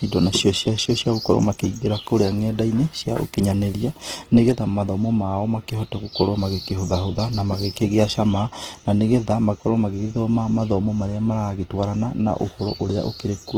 indo nacio cia cio ciagũkorwo makĩingĩra kũrĩa nenda-inĩ cia ũkĩnyanĩrĩa, nĩgetha mathomo mao makĩhote gũkorwo makĩhũtha hũtha na magĩkĩgĩa cama na nĩgetha makorwo magĩgĩthoma mathomo marĩa maragĩtwarana na ũhoro ũrĩa ũkĩrĩ kũo